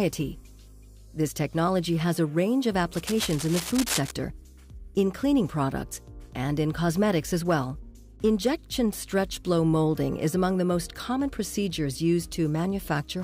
variety, this technology has a range of applications in the food sector, in cleaning products, and in cosmetics as well. Injection stretch blow molding is among the most common procedures used to manufacture